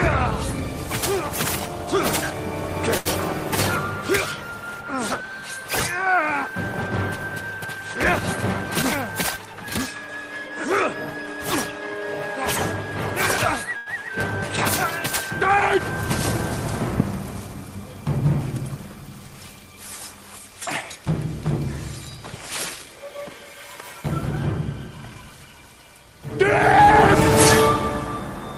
Die!